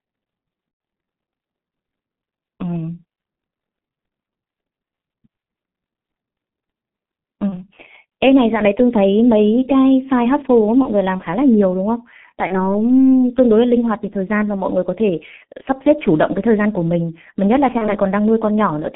ừ, ừ. Ê này dạo này Thương thấy mấy cái side hustle á, mọi người làm khá là nhiều đúng không tại tương đối là linh hoạt về thời gian và mọi người có thể sắp xếp chủ động cái thời gian của mình mà nhất là Trang còn đang nuôi con nhỏ nữa